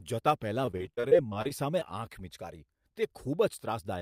જતા પહેલાં વેઈટરે મારી સામે આંખ મીંચકારી. તે ખૂબ જ ત્રાસદાયક